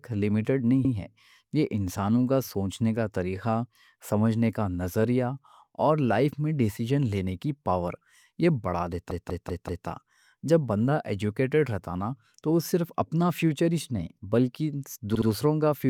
لِمٹڈ نہیں ہے۔ یہ انسانوں کا سوچنے کا طریقہ، سمجھنے کا نظریہ، اور لائف میں ڈیسیژن لینے کی پاور یہ بڑھا دیتا۔ جب بندہ ایڈوکیٹڈ رہتا نا تو وہ صرف اپنا فیوچر ہی نہیں بلکہ دوسروں کا